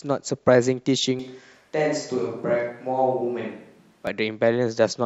not surprising teaching tends to more women but the imbalance does